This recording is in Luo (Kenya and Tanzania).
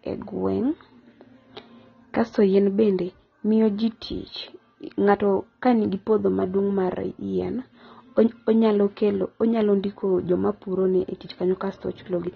e gweng', kasto yien bende miyo jii tich, ngato kanigi puodho maduong mar yien, onyalo kelo, onyalo ndiko joma puro ne e tich kanyo kasto ochulo gi,